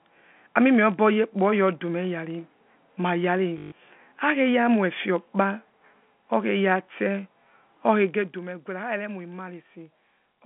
eboyekpo oyadımeyane mayare akheramoife o okupa okheygozet oyodumeyare meguere akharemoimarese